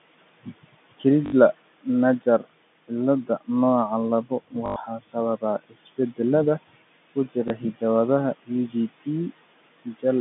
Crigler Najjar cilada, nooca labo waxaa sababa isbeddellada ku jira hidda-wadaha UGT jal